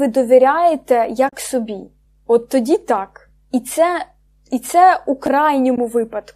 довіряєте як собі. От тоді так. І це і це у крайньому випадку.